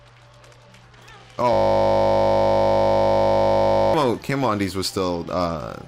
Oh, camo camo on these was still uh,